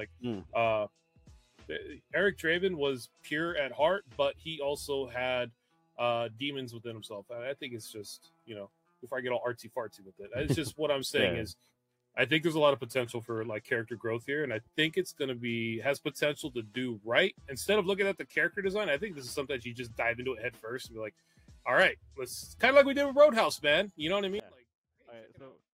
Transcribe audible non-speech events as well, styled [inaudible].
like mm. uh eh, eric draven was pure at heart but he also had uh demons within himself i, think it's just you know before i get all artsy fartsy with it it's just what i'm [laughs] saying yeah. is I think there's a lot of potential for like character growth here, and I think it's going to be has potential to do right. Instead of looking at the character design, I think this is something that you just dive into it head first and be like, "All right, let's." Kind of like we did with Roadhouse, man. You know what I mean? Yeah. Like, hey, so